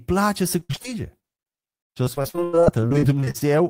place să câștige. Și o să mai spun încă o dată, lui Dumnezeu